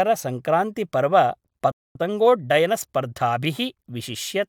मकरसंक्रान्तिपर्व पतङ्गोड्डयनस्पर्धाभिः विशिष्यते।